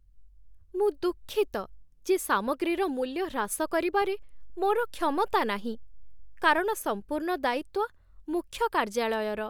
ମୁଁ ଦୁଃଖିତ ଯେ ସାମଗ୍ରୀର ମୂଲ୍ୟ ହ୍ରାସ କରିବାରେ ମୋର କ୍ଷମତା ନାହିଁ, କାରଣ ସମ୍ପୂର୍ଣ୍ଣ ଦାୟିତ୍ଵ ମୁଖ୍ୟକାର୍ଯ୍ୟାଳୟର।